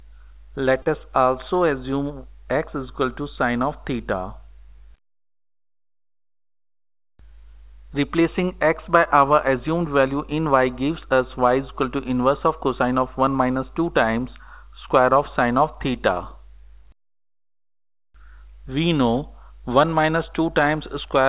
Let us also assume x is equal to sine of theta. Replacing x by our assumed value in y gives us y is equal to inverse of cosine of 1 minus 2 times square of sine of theta. We know 1 minus 2 times square